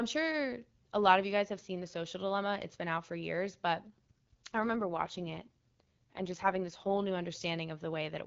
sure a lot of you guys have seen The Social Dilemma. It's been out for years, but I remember watching it and just having this whole new understanding of the way that it